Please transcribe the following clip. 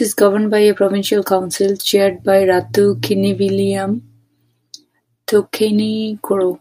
is governed by a Provincial Council, chaired by Ratu Kiniviliame Taukeinikoro.